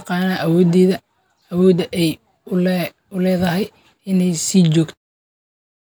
aqana awoda ay kuledahay In aysijogta